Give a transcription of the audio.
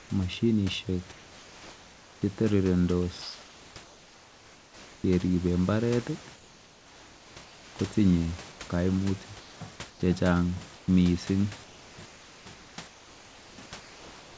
mashinishek chetorirendos keribe mbaret kotinye kaimutik chechang mising.